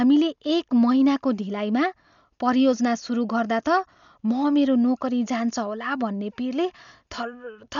हामीले एक महिनाको ढिलाइमा परियोजना सुरु गर्दा त म मेरो नोकरी जान्छ होला भन्ने पिरले थरथर